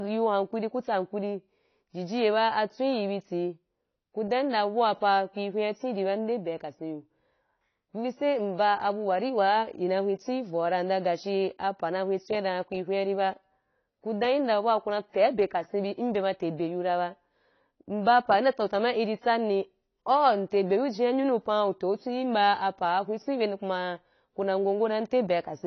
nyu “hankuri” ku tsa hankuri ijiji ye ba atwen ibi ti, ku dan yinn dan bu’a pɛ kui hweh twen ri ba nde abe kasin yu, vin sai mba wuwari wa ina hweh twen ivora ndɛn gashi apa na hweh twen dan kui hweh riba, kui dan yin dara bua ku na te’abe na kasin bi nbe ma te be yu ra ba, nbam pa, ndan toh tama iri tsani? Au nte be yu jina nyunu pɛm ute’u atweh yin ba, apa hweh twen obern ku na ngogo dan nte be’a kasin